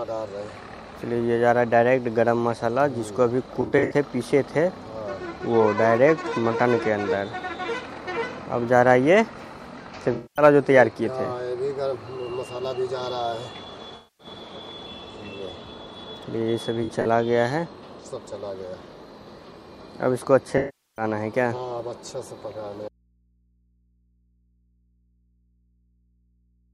डाल रहे हैं चलिए ये जा रहा है डायरेक्ट गरम मसाला जिसको अभी कूटे थे पीसे थे वो डायरेक्ट मटन के अंदर अब जा रहा है ये सिर्फ जो तैयार किए थे हाँ, भी मसाला भी जा रहा है ये सभी चला गया है सब चला गया अब इसको अच्छे पकाना है क्या हाँ, अब अच्छे से पकाने